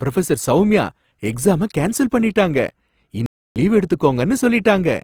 Professor Soumya எக்ஸாம cancel பண்ணிட்டாங்க, leave எடுத்துக்கோங்கன்னு சொல்லிட்டாங்க.